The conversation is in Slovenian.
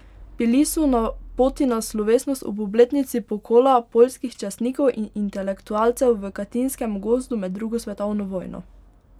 Bili so na poti na slovesnost ob obletnici pokola poljskih častnikov in intelektualcev v Katinskem gozdu med drugo svetovno vojno.